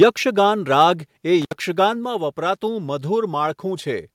યક્ષગાન રાગ એ યક્ષગાનમાં વપરાતું મધુર માળખું છે.